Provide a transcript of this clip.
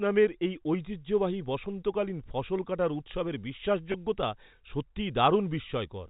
এই ঐতিহ্যবাহী বসন্তকালীন ফসল কাটার উৎসবের বিশ্বাসযোগ্যতা সত্যিই দারুণ বিস্ময়কর!